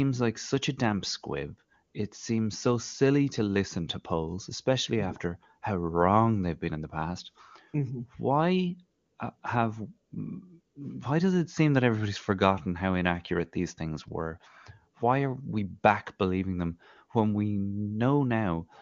seems like such a damp squib it seems so silly to listen to polls, especially mm-hmm. after how wrong they've been in the past. Mm-hmm. Why uh, have why does it seem that everybody's forgotten how inaccurate these things were? Why are we back believing them when we know now